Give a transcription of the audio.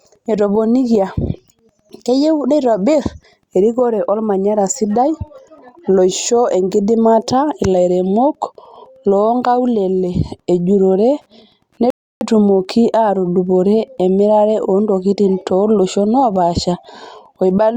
Etoponikia, "Keyieu neitobir erikore olmanyara sidai loisho enkidimata ilaremok loonkaulele ejurore netumoki aatudupore emirare oontokini tooloshon oopasha oibalunye